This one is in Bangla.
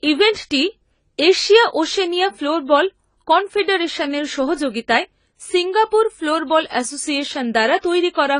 ইভেন্টটি এশিয়া ওশেনিয়া ফ্লোরবল কনফেডারেশনের সহযোগিতায় সিঙ্গাপুর ফ্লোরবল অ্যাসোসিয়েশন দ্বারা তৈরি করা